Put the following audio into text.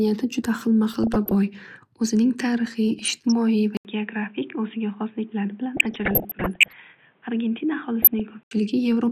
madaniyati juda xilma xil va boy. O'zining tarixiy, ijtimoiy va geografik o'ziga xosliklari bilan ajralib turadi. Argentina aholisining ko'pchiligi